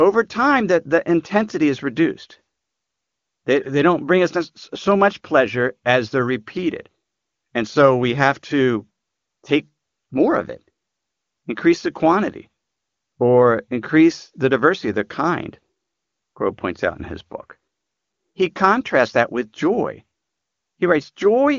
over time, that the intensity is reduced. They, they don't bring us so much pleasure as they're repeated. And so we have to take more of it increase the quantity or increase the diversity of the kind, Gros points out in his book. He contrasts that with joy. He writes Joy